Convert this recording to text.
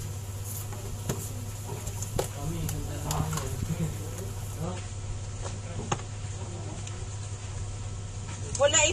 Wala